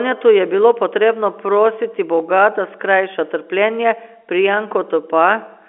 Tonetu je bilo potrebno prositi Boga, da skrajša trpljenje, pri Jankotu pa...